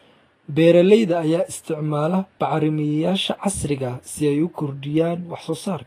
Beeralayda ayaa isticmaala bacrimiyeyaasha casriga ah si ay u kordhiyaan wax soo saarka.